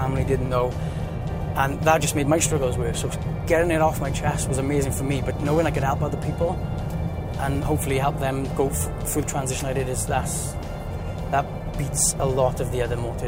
family didn't know. And that just made my struggles worse. So getting it off my chest was amazing for me. But knowing I could help other people and hopefully help them go through the transition I did is that's, that beats a lot of the other motives